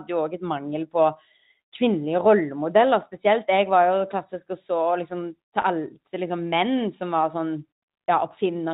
hadde jo òg et mangel på kvinnelige rollemodeller spesielt. Jeg var jo klassisk og så liksom, til, alle, til liksom, menn som var sånn ja, oppfinnere